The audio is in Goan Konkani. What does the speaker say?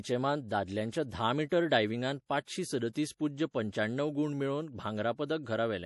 मिचॅमान दादल्यांच्या धा मीटर डायविंगांत पांचशीं सदतीस पूज्य पंच्याण्णव गूण मेळोवन भांगरा पदक घरा व्हेलें.